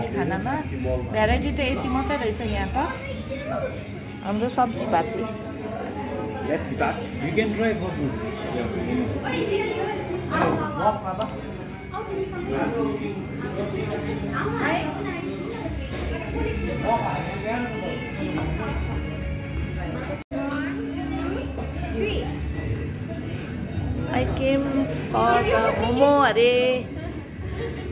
खानामा भेराइटी त यति मात्रै रहेछ यहाँ त हाम्रो सब्जी भाती let's start. you can try for this. Yeah. Oh, I came for the momo are